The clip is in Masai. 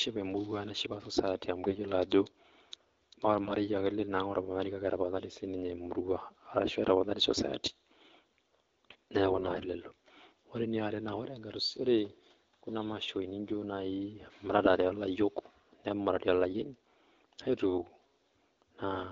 eshipa emerua neshipa society amu keyiolo ajo moolmarei ake leinaalo otoponari kake etoponari siininye emurua ashu etoponari society neeku naa lelo. Ore eniare naa ore kuna mashoi nijo nai emuratare oolayiok nemurati olayioni naa